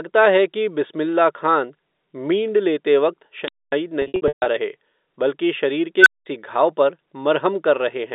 लगता है कि, बिस्मिल्ला खान, मींड़ लेते वक्त, शहनाई नहीं बजा रहे, बल्कि शरीर के किसी घाव पर, मरहम कर रहे